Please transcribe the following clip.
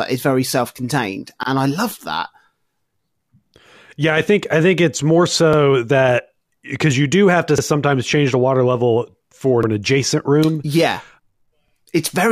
like, it's very self contained. And I love that. Yeah, I think I think it's more so that because you do have to sometimes change the water level for an adjacent room. Yeah. It's very